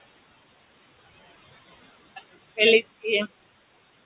certo, per quelli sì.